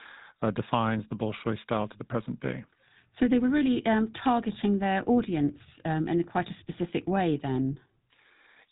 uh, defines the Bolshoi style to the present day. So they were really um, targeting their audience um, in quite a specific way then.